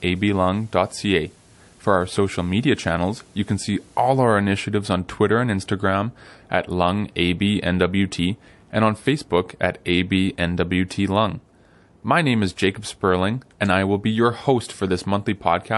For our social media channels, you can see all our initiatives on Twitter and Instagram at LungABNWT and on Facebook at abnwtlung. My name is Jacob Sperling, and I will be your host for this monthly podcast